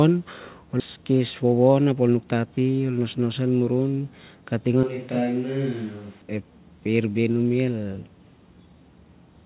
kaon, ol mas kes wovon ap al nuktat i ap ol nos anmurun kating nah ep helierbeh anum el